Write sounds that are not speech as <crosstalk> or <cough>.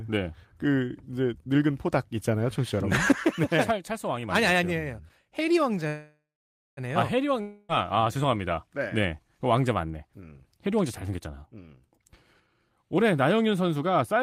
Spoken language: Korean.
네. 그 이제 늙은 포닥 있잖아요, 청취 여러분. 네. <laughs> 네. 찰, 찰스 왕이 맞아요. 아니 아니 아니에요. 해리 왕자네요. 아, 해리 왕자구나. 아, 죄송합니다. 네. 네. 그 왕자 맞네. 음. 해리 왕자 잘생겼잖아. 음. 올해 나영윤 선수가 사이클